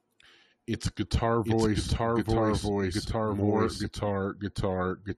It's guitar-voice, guitar-voice, more guitar-guitar-guitar-voice.